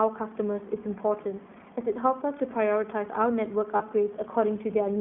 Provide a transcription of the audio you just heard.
our customers is important as it helps us to prioritise our network upgrades according to their